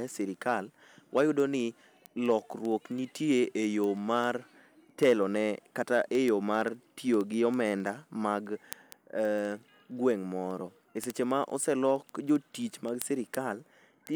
e sirikal, wayudo ni lokruok nitie e yo mar telone kata e yo mar tiyo gi omenda mag gweng' moro. E seche ma oselok jotich mag sirikal,